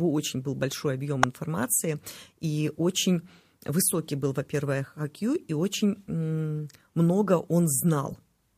очень был большой объем информации, и очень высокий был, во-первых, IQ, и очень много он знал.